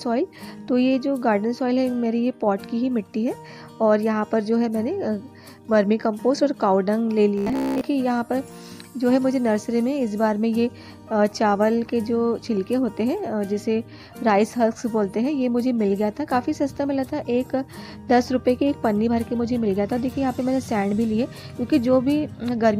soil तो ये जो गार्डन सॉइल है मेरी ये पॉट की ही मिट्टी है और यहाँ पर जो है मैंने वर्मी कंपोस्ट और काउडंग ले लिया है और देखिए यहाँ पर जो है मुझे नर्सरी में इस बार में ये चावल के जो छिलके होते हैं जिसे राइस हल्क्स बोलते हैं ये मुझे मिल गया था काफ़ी सस्ता मिला था एक दस रुपये की एक पन्नी भर के मुझे मिल गया था देखिए यहाँ पे मैंने सैंड भी लिए क्योंकि जो भी गर्मी